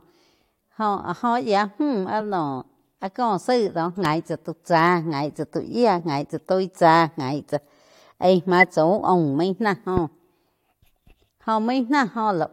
joh áh yía múh áh noh áh có zaig do jain tsá tau tzá jain tsá tu yía jain tsá toi chá jain tsá aíg má tsá úh aum naí náh oh jo main náh óh lá